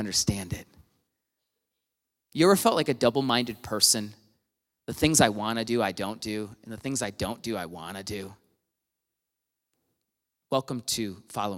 understand it? You ever felt like a double minded person? The things I want to do, I don't do, and the things I don't do, I want to do. Welcome to following